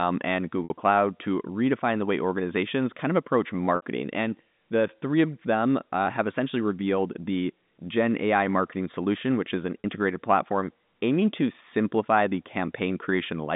um, and Google Cloud to redefine the way organizations kind of approach marketing. And the three of them uh, have essentially revealed the Gen AI Marketing Solution, which is an integrated platform aiming to simplify the campaign creation life